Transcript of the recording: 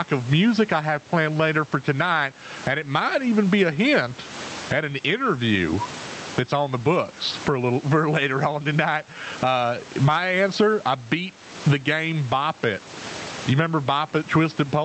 of music I have planned later for tonight, and it might even be a hint at an interview that's on the books for a little for later on tonight. Uh, my answer: I beat the game Bop It. You remember Bop It, Twisted